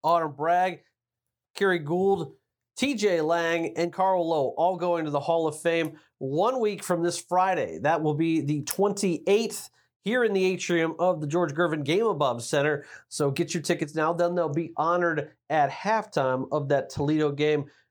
Autumn Bragg, Kerry Gould, TJ Lang, and Carl Lowe all going to the Hall of Fame one week from this Friday. That will be the 28th here in the atrium of the George Gervin Game Above Center. So get your tickets now. Then they'll be honored at halftime of that Toledo game.